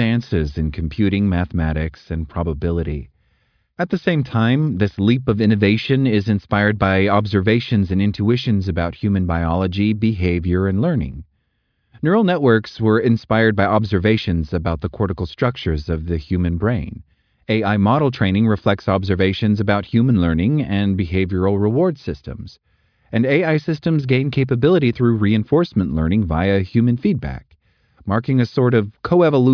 advances in computing, mathematics, and probability. At the same time, this leap of innovation is inspired by observations and intuitions about human biology, behavior, and learning. Neural networks were inspired by observations about the cortical structures of the human brain. AI model training reflects observations about human learning and behavioral reward systems and AI systems gain capability through reinforcement learning via human feedback, marking a sort of coevolution